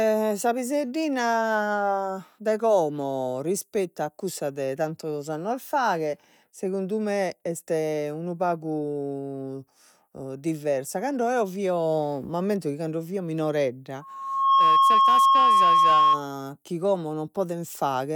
sa piseddina de como rispettu a cussa de tantos annos faghe segundu me est unu pagu diversa cando eo fio m'ammento chi cando fio minoredda zertas cosas chi como non poden fagher